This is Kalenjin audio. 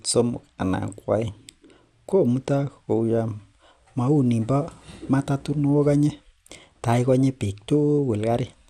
somok anan ko aeng komutok mauyon, maunibo matatu nokanye tai konyi bik tugul karit,